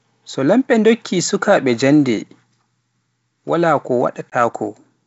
so lamɓe ndokki sukaabe jannde walaa ko waɗta ko.